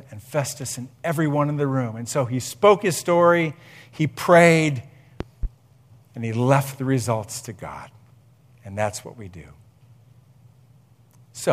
and Festus and everyone in the room. And so he spoke his story, he prayed, and he left the results to God. And that's what we do. So,